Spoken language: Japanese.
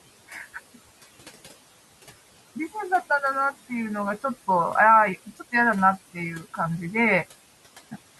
ビジネスだったんだなっていうのがちょっと、ああ、ちょっと嫌だなっていう感じで、